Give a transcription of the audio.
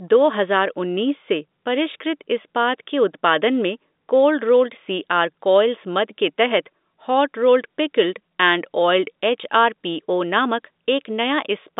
दो हजार उन्नीस से, परिष्कृत इस्पात के उत्पादन में cold rolled C R coils मद के तहत hot rolled pickled and oiled H R P O नामक एक नया इस्पात